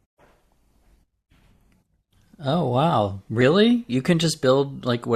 Oh wow. Really? You can just build like